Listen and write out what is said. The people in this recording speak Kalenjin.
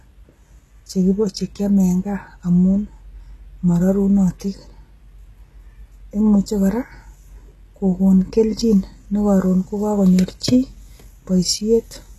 chekiome en gaa amun mororunotin, imuche koraa kokon keljin ne korun kokokonyor chii boishet